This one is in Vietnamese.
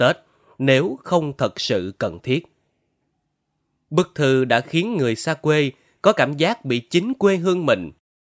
Tết nếu không thật sự cần thiết. Bức thư đã khiến người xa quê có cảm giác bị chính quê hương mình,